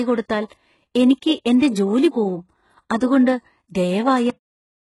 കൊടുത്താൽ എനിക്ക് എന്‍റെ ജോലി പോവും , അതുകൊണ്ട് ദയവായി